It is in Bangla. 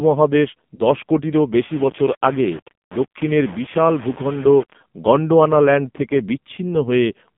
উপমহাদেশ দশ কোটিরও বেশি বছর আগে, দক্ষিণের বিশাল ভূখণ্ড গন্ডোয়ানাল্যাণ্ড থেকে বিচ্ছিন্ন হয়ে